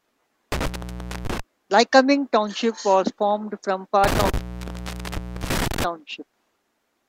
Lycoming Township was formed from part Township.